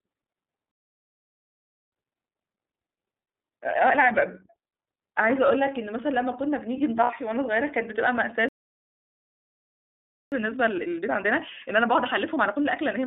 آه آه، لا عايزه اقول لك ان مثلا لما كنا بنيجي نضحي وانا صغيره كانت بتبقى مأساة بالنسبه للبيت عندنا ان انا بقعد احلفهم على كل اكله ان هي